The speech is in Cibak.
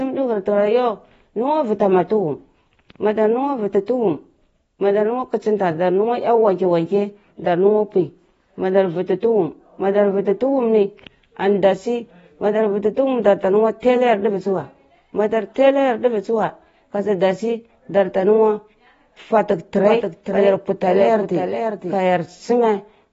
sum duvir tuhaku ah yo lunguwu vuta meh tuhum madar lungo vuti tuhwa madar lungwa knchinta lungwo eh me wanke wanke ndar lungwu pwi mada vuti tuhum ni ani dasi madar vuti thuhum ni dar ta lungwa thai anayar deveh tsuwe madar thai anayar deveh tsuwe kasa dasi dar ta lungwa fati tereh ka dar puwti kayar sumeh